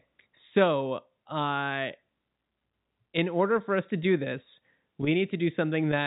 So, uh, in order for us to do this, we need to do something